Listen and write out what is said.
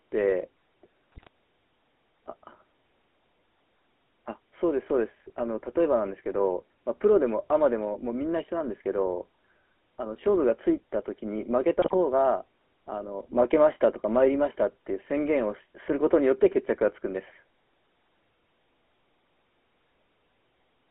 て、あ、あ、そうです、そうです。あの、例えばなんですけど、まあ、プロでもアマでも、もうみんな一緒なんですけど、あの、勝負がついた時に負けた方が、あの、負けましたとか参りましたっていう宣言をすすることによって決着がつくんです。